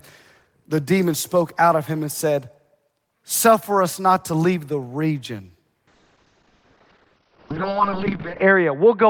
The demon spoke out of him and said, Suffer us not to leave the region. We don't want to leave the area. We'll go